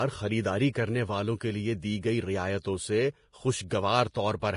خریداری کرنے والوں کے لیے دی گئی رعایتوں سے خوشگوار طور پر